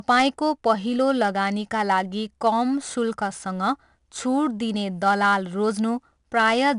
तपाईँको पहिलो लगानीका लागि कम शुल्कसँग छुट दिने दलाल रोज्नु प्रायजसो